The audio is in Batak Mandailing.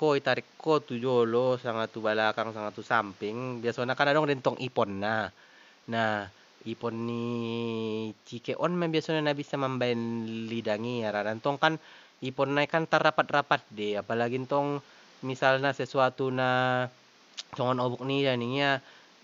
ko i tarik ko tu jolo sanga tu balakang sanga tu samping biasona kan adong dei ntong ipon na nah, ipon ni cikek on mei biasona na bisa mambaen lidang i arana ntong ipon nai kan tar rapat rapat dei apalagi ntong misalna sesuatu na songon obuk nia ningia